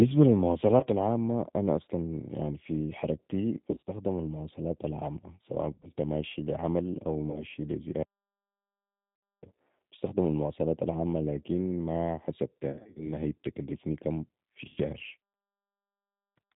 النسبة لي المواصلات العامة أنا اصلا يعني في حركتي يستخدم المواصلات العامة سوا كنت ماشي لي زيارة او ماشي لي كده بستخدم المواصلات العامة لكن ما حسبتا أنها بتكلفني كم في الشهر